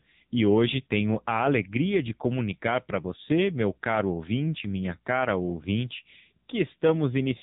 e hoje tenho a alegria de comunicar para você, meu caro ouvinte, minha cara ouvinte, que estamos